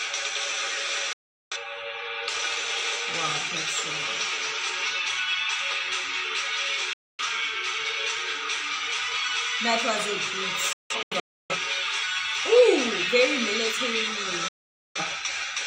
that's That was a good start. Yeah. Ooh, very military.